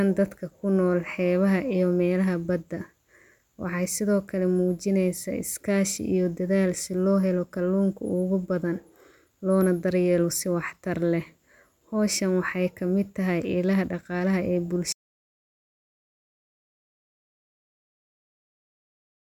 dadka kunol xebaxa iyo mela badaa, wxay Sidhokale mujineysa iskashi iyo dadal si loxelo kalunka o gu badan , lonadaryelo si wax tar leh, xowshan waxay kamid taxay ilaxa daqalaha ee bulshadha.